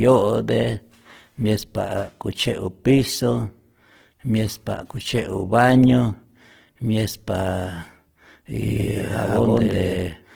yo'te, myespa ja'ku tzye'u piso, myespa ja'ku tzye'u baño myespa, y jabon de